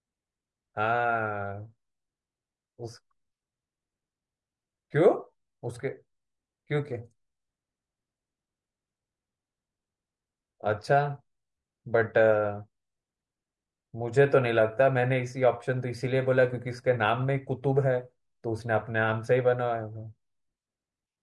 हाँ उस क्यों उसके क्यों के अच्छा बट मुझे तो नहीं लगता मैंने इसी ऑप्शन तो इसीलिए बोला क्योंकि इसके नाम में कुतुब है तो उसने अपने नाम से ही बनाया है